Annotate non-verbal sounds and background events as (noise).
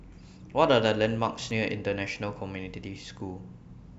(noise) What Are The landmarks near International Community School